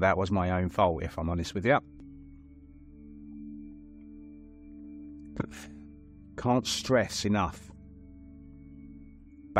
that was my own fault, if I'm honest with you. Can't stress enough.